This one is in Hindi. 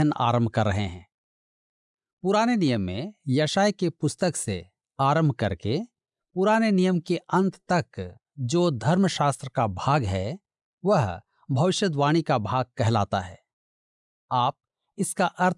आरंभ कर रहे हैं पुराने नियम में यशाय की पुस्तक से आरंभ करके पुराने नियम के अंत तक जो धर्मशास्त्र का भाग है वह भविष्यवाणी का भाग कहलाता है आप इसका अर्थ